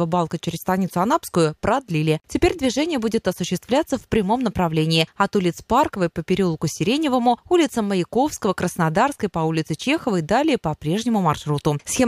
Балка через станицу Анапскую продлили. Теперь движение будет осуществляться в прямом направлении от улиц Парковой по переулку Сиреневому, улица Маяковского, Краснодарской по улице Чеховой, далее по прежнему маршруту. Схема